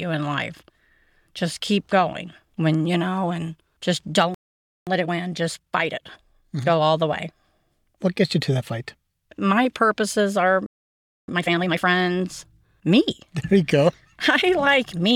you in life. Just keep going when, you know, and just don't let it win. Just fight it. Mm-hmm. Go all the way. What gets you to that fight? My purposes are my family, my friends, me. There you go. I like